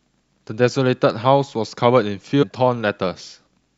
the desolated house was covered in filth and torn letters